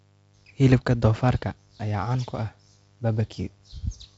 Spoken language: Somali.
Hilibka doofaarka ayaa caan ku ah barbecue.